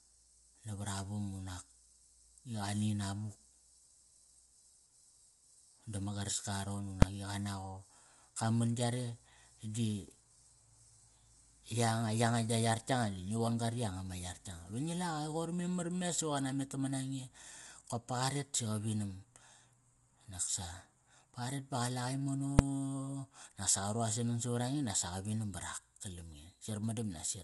Navara vam unak, i qa ni namuk. Dama garask aron unak i qa naqo. Ka man yare di yamga i yanga gia yar yanga di ngi von ga ri yanga ma yar yanga Ve ngi la qa qoir memar mes iva qa na met taman a nge. Kop pa qaret si qa vinam. Nak sa, pa qaret pa qalaqa imono nasa qa ru a sanang savara nge nasa qa vinam ba rak kalam nge Sarmadam i nasi